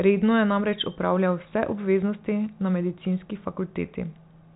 Redno je namreč opravljal vse obveznosti na medicinski fakulteti.